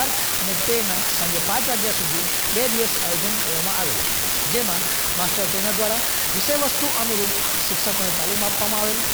અને તેરના સાંજે પાંચ વાગ્યા સુધી બે દિવસ આયોજન કરવામાં આવેલ જેમાં માસ્ટર ટ્રેનર દ્વારા વિષય વસ્તુ અનુરૂપ શિક્ષકોને તાલીમ આપવામાં આવેલ